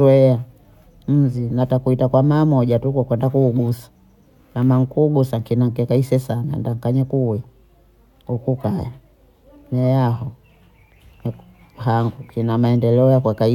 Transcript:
mzi natakuita kwa mama waja tu kukota hugusi, kama nkubu sante nanke kahise sana nenda nkanye kuwi huku kaya ne aho ni- ha tinamaendeleo yakakwahisa